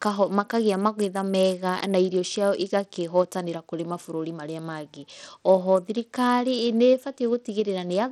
makagĩa magetha mega, na irio ciao igakĩhotanĩra kũrĩ mabũrũri marĩa mangĩ, oho thirikari nĩ ĩbatiĩ gũtigĩrĩra nĩ